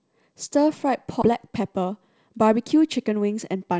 Stir Fried Pork Black Pepper barbecue chicken wings and Ban